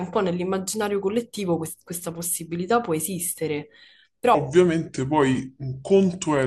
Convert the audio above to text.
un po' nell'immaginario collettivo quest- questa possibilità può esistere, però ovviamente poi un conto è